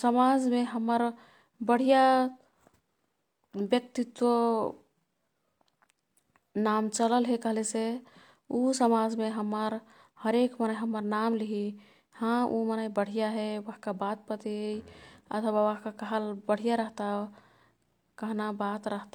समाजमे हम्मर बढिया व्यक्तित्व, नाम चालल हे कह्लेसे उ समाजमे हम्मर हरेक मनै हम्मर नाम लिही। हाँ ऊ मनै बढिया हे, ओह्का बात पतेई अथवा ओह्का कहल बढिया रह्ता कह्ना बात रह्ता।